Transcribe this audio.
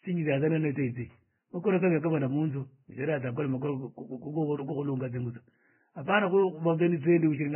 tsingi tsyagana na tsio itsi, makhuba gane ghaba munzu, makhuwa khu khulunga tsingutsa pana khuba na tsisendi osiringana